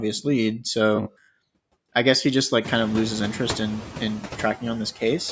obvious lead. So I guess he just like kind of loses interest in in tracking on this case.